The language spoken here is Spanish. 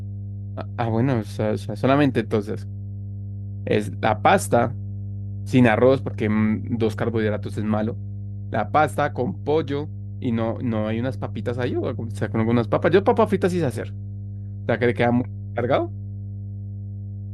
Ah, ah, bueno, o sea, o sea, solamente entonces es la pasta sin arroz, porque mm, dos carbohidratos es malo. La pasta con pollo y no, no hay unas papitas ahí, o, algo, o sea, con algunas papas. Yo papas fritas sí sé hacer. O sea, que le queda muy cargado.